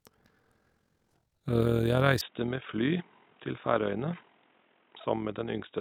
Jeg reiste med fly til Færøyene sammen med den yngste